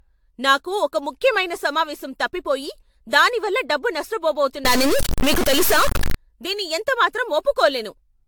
నాకు ఒక ముఖ్యమైన సమావేశం తప్పిపోయి దానివల్ల డబ్బు నష్ట పొబోతున్నానని మీకు తెలుసా? దీన్ని ఎంత మాత్రం ఒప్పుకోలేను.